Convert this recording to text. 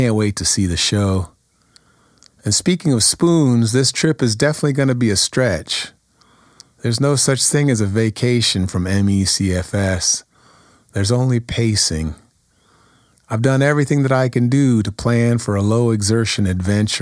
can't wait to see the show. And speaking of spoons, this trip is definitely going to be a stretch. There's no such thing as a vacation from MECFS. There's only pacing. I've done everything that I can do to plan for a low exertion adventure